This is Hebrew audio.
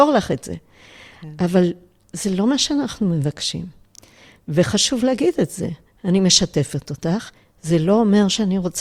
לך את זה. כן. אבל זה לא מה שאנחנו מבקשים, וחשוב להגיד את זה. אני משתפת אותך, זה לא אומר שאני רוצה